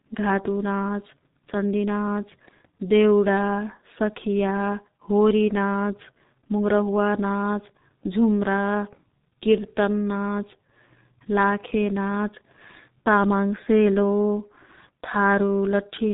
घाटु नाच, चन्डी नाच, देउडा, सखिया, होरी नाच, मुंगरहुवा नाच, झुम्रा, किर्तन नाच, लाखे नाच, तामाङ्ग सेलो, थारु लठ्ठी